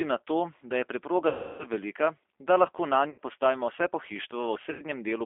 na to, da je preproga velika, da lahko nanjo postavimo vse pohištvo v osrednjem delu